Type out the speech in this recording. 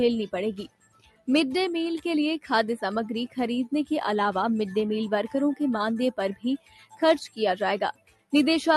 झेलनी पड़ेगी mid day meal के लिए खाद्य सामग्री खरीदने के अलावा मिड डे मील वर्करों के मानदेय पर भी खर्च किया जाएगा निदेशालय